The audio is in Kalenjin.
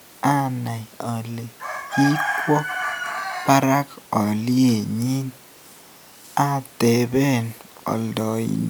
anai olee kokwo barak olienyin ateben oldointet